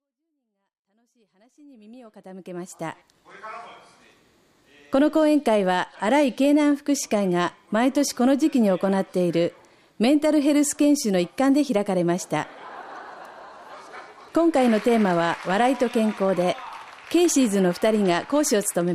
人が楽しい話に耳を傾けましたこの講演会は新井経南福祉会が毎年この時期に行っているメンタルヘルス研修の一環で開かれました今回のテーマは笑いと健康でケイシーズの2人が講師を務め